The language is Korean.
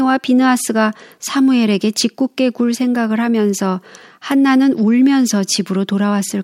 비느하스가 사무엘에게 짓궂게 굴 생각을 하면서 한나는 울면서 집으로 돌아왔을